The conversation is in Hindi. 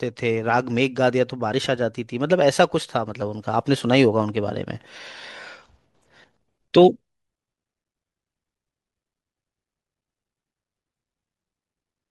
थे राग मेघ गा दिया तो बारिश आ जाती थी मतलब ऐसा कुछ था मतलब उनका आपने सुना ही होगा उनके बारे में तो